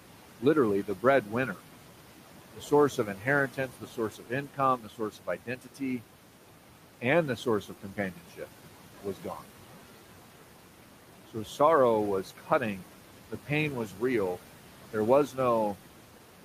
Literally, the breadwinner, the source of inheritance, the source of income, the source of identity, and the source of companionship was gone. So sorrow was cutting, the pain was real. There was no